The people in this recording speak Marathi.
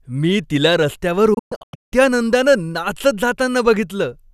मी तिला रस्त्यावरून अत्यानंदानं नाचत जाताना बघितलं.